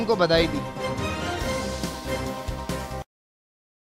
को बधाई दी